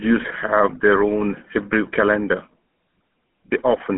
Jews have their own Hebrew calendar, they often